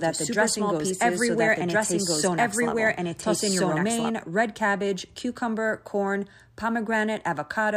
into super small pieces so that the dressing goes everywhere and it tastes so next level. Toss in your romaine, red cabbage, cucumber, corn, pomegranate, avocado,